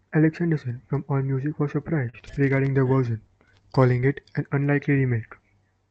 Alex Henderson from AllMusic was surprised regarding their version, calling it an "unlikely remake".